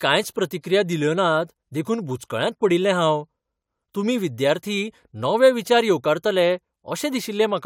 कांयच प्रतिक्रिया दिल्योनात देखून बुचकळ्यांत पडील्लें हांव. तुमी विद्यार्थी नवे विचार येवकारतले अशें दिशिल्लें म्हाका